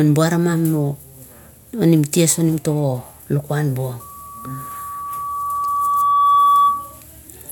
man buaramam onim tiew onim tago lukuan buong.